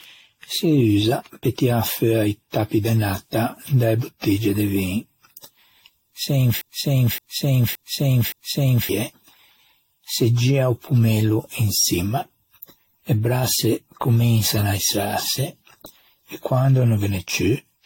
se usa pe tiâ feua i tappi de natta da-e bottigge de vin. Se infia vie, se gia o pommello in çimma, e brasse cominsan à ïsâse e quande o no ghe n'é ciù,